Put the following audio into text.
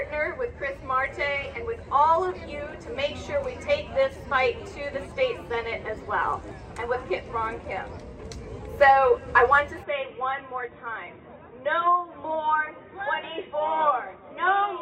partner with Chris Marte and with all of you to make sure we take this fight to the state senate as well, and with Kit Ron Kim. So I want to say one more time, no more 24. No